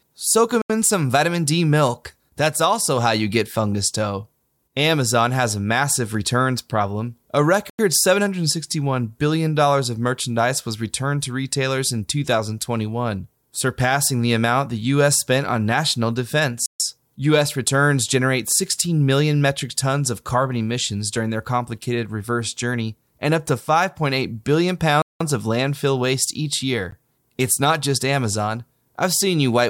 Soak them in some vitamin D milk. That's also how you get fungus toe. Amazon has a massive returns problem. A record $761 billion of merchandise was returned to retailers in 2021, surpassing the amount the U.S. spent on national defense. U.S. returns generate 16 million metric tons of carbon emissions during their complicated reverse journey and up to 5.8 billion pounds of landfill waste each year. It's not just Amazon. I've seen you white